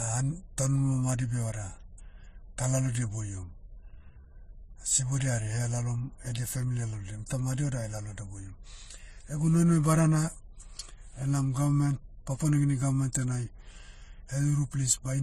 taunima madi bevada, ta lalodia boiom. Sibodia hari ehelalom, edia family elalodiam ita madi vada elaloda boiom. Egu noinoi badana, elaom gavment, papua niugini gavment enai, heduru plis